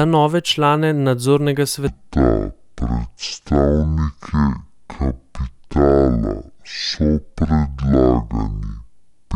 nove člane nadzornega sveta, predstavnike kapitala, so predlagani